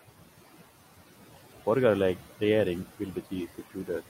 Borgarleg regjering vil bety kulturdød.